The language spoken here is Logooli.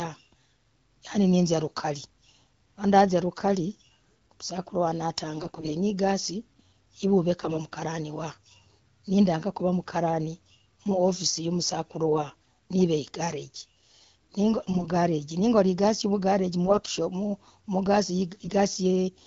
yah yani nizia lukariir nondazia lukariir msakuru wahh natagah kunaigasii iv uv kamah makarani wah nindangaa kuvaa mkarani mwofisii wasakuruu wah niveigarijii ng'oo nikorah igasii ya igarejii igasii